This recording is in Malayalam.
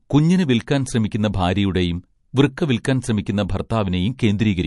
കുഞ്ഞിനെ വിൽക്കാൻ ശ്രമിക്കുന്ന ഭാര്യയുടെയും വൃക്ക വിൽക്കാൻ ശ്രമിക്കുന്ന ഭർത്താവിനെയും കേന്ദ്രീകരിക്കുന്നു